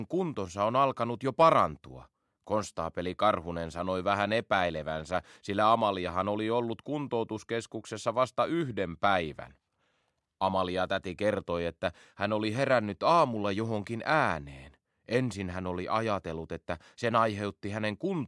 kuntonsa on alkanut jo parantua. Konstaapeli Karhunen sanoi vähän epäilevänsä, sillä Amaliahan oli ollut kuntoutuskeskuksessa vasta yhden päivän. Amalia täti kertoi, että hän oli herännyt aamulla johonkin ääneen. Ensin hän oli ajatellut, että sen aiheutti hänen